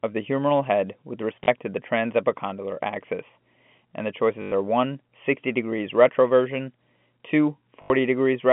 of the humeral head with respect to the transepicondylar axis? And the choices are 1. 60 degrees retroversion, 2. 40 degrees